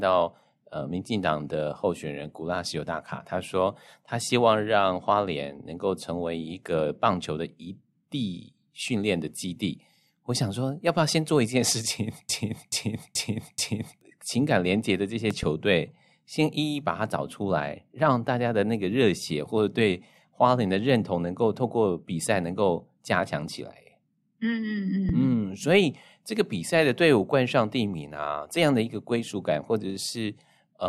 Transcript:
到。呃，民进党的候选人古拉西有大卡他说，他希望让花莲能够成为一个棒球的一地训练的基地。我想说，要不要先做一件事情，情感连接的这些球队，先一一把它找出来，让大家的那个热血或者对花莲的认同，能够透过比赛能够加强起来。嗯嗯嗯嗯，所以这个比赛的队伍冠上地名啊，这样的一个归属感，或者是。